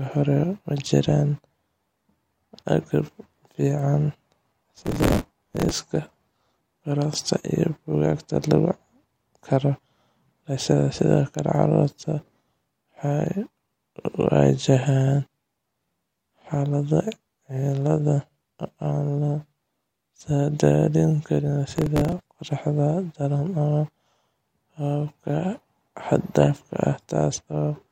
hore, ma jiraan agab ku filan sida miisaska, kuraasta, iyo buugaagta lagu caawin karo barashada. Sidoo kale, carruurta ayaa wajahaya xaalado cimilada oo aan la saadaalin karin, sida qoraxda daran ama roobab xad dhaaf ah, taas oo